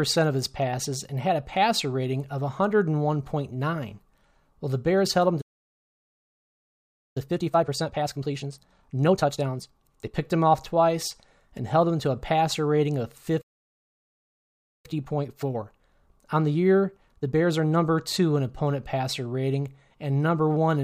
of his passes and had a passer rating of 101.9. Well, the Bears held him to 55% pass completions, no touchdowns. They picked him off twice and held him to a passer rating of 50.4. On the year, the Bears are number two in opponent passer rating and number one